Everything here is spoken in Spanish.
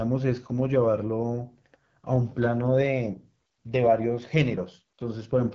es como llevarlo a un plano de, de varios géneros. Entonces, por ejemplo,